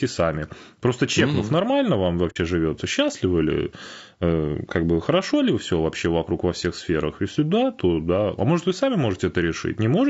и сами. Просто чекнув, угу. нормально вам вообще живется, счастливы ли, э, как бы хорошо ли все вообще вокруг во всех сферах. Если да, то да. А может, вы сами можете это решить? Не можете